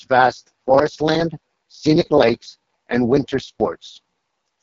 vast forest land, scenic lakes, and winter sports.